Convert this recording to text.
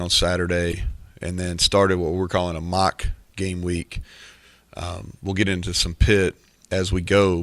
on Saturday and then started what we're calling a mock game week. Um, we'll get into some pit as we go,